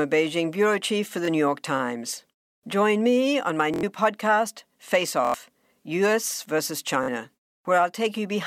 Beijing bureau chief for the New York Times. Join me on my new podcast, Face Off US versus China, where I'll take you